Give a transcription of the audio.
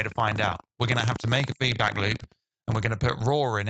to find out. We're going to have to make a feedback loop and we're going to put Roar in